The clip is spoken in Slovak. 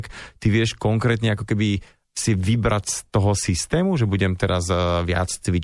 ty vieš konkrétne ako keby si vybrať z toho systému, že budem teraz e, viac cvičiť